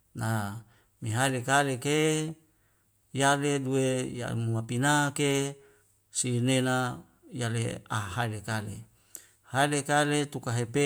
na mehaele kaile ke yale gue ya'muapina ke sinena yale ahai le kakale, hale kale tuka